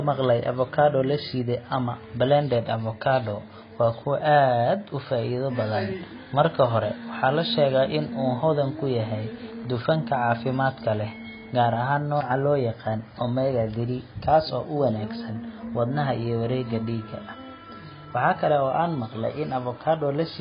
maqlay avocado la shiiday, ama blended avocado, waa kuwo aad u faa’iido badan. Marka hore, waxaa la sheegaa in uu hodan ku yahay dufanka caafimaadka leh, gaar ahaan nooca loo yaqaan omega three kaas oo u wanaagsan wadnaha iyo wareegga dhiigga. Waxa kale oo aan maqlay in avocado la